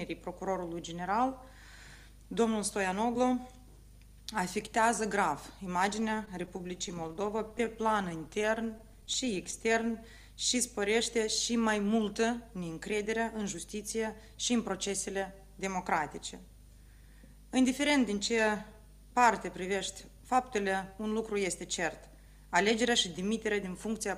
procurorului general, domnul Stoianoglu, afectează grav imaginea Republicii Moldova pe plan intern și extern și spărește și mai multă neîncredere în justiție și în procesele democratice. Indiferent din ce parte privești faptele, un lucru este cert – Alegerea și dimiterea din funcția